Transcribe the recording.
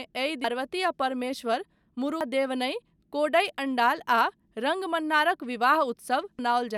एहि पार्वती आ परमेश्वर, मुरुगन दैवनइ, कोडइ अण्डाल आ रङ्गमन्नारक विवाह उत्सव मनाओल